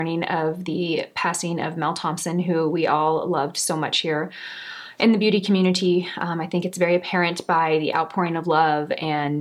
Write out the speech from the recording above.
learning of the passing of Mel Thompson, who we all loved so much here in the beauty community. Um, I think it's very apparent by the outpouring of love and,